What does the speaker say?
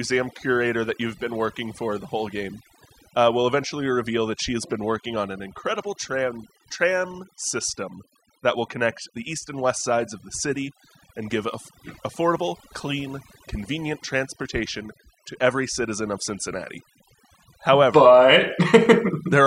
museum curator that you've been working for the whole game uh, will eventually reveal that she has been working on an incredible tram tram system that will connect the east and west sides of the city and give af- affordable, clean, convenient transportation to every citizen of Cincinnati. However, but... there